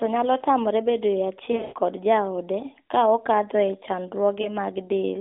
nyalo tamore bedoe achiel kod jaode ka okadhoe chandruoge mag del